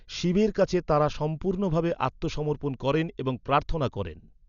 শিবের কাছে তাঁরা সম্পূর্ণভাবে আত্মসমর্পণ করেন এবং প্রার্থনা করেন।